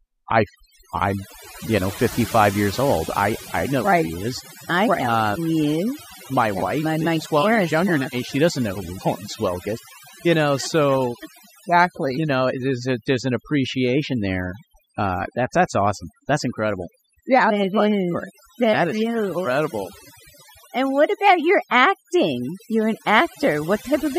I I'm you know, 55 years old. I, I know right. who he is. I know uh, who he is. My yeah, wife my, my is 12 years younger than me. She doesn't know who Lawrence Welk is, you know, so. exactly. You know, there's, a, there's an appreciation there. Uh, that's, that's awesome. That's incredible. Yeah. thats that is, that, that is really incredible. Is. And what about your acting? You're an actor. What type of